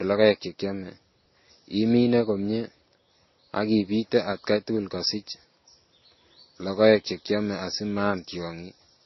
logoek chekiome imine komie ak ibite atkai tugul kosich logoek chekiome asimaam tiong'ik